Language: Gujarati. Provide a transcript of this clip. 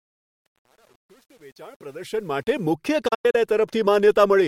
અમને અમારા ઉત્કૃષ્ટ વેચાણ પ્રદર્શન માટે મુખ્ય કાર્યાલય તરફથી માન્યતા મળી.